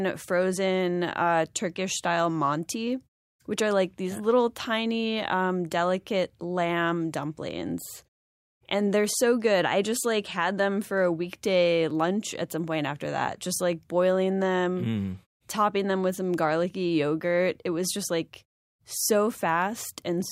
frozen uh, Turkish style manti, which are like these little tiny, um, delicate lamb dumplings. And they're so good. I just like had them for a weekday lunch at some point after that, just like boiling them, mm. topping them with some garlicky yogurt. It was just like so fast and